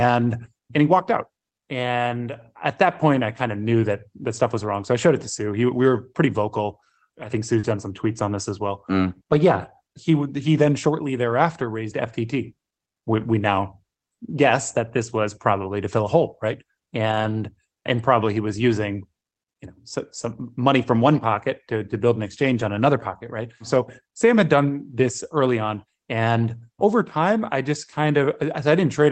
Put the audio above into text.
And and he walked out. And at that point, I kind of knew that that stuff was wrong. So I showed it to Su. He, we were pretty vocal. I think Su's done some tweets on this as well. Mm. But yeah, he would. He then shortly thereafter raised FTT. We, we now guess that this was probably to fill a hole, right? And and probably he was using you know so, some money from one pocket to, to build an exchange on another pocket right so sam had done this early on and over time i just kind of i didn't trade